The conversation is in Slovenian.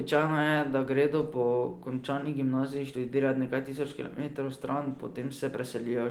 običajno je, da gredo po končani gimnaziji študirat nekaj tisoč kilometrov stran, potem se preselijo